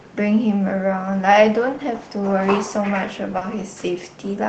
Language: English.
bring him around like I don't have to worry so much about his safety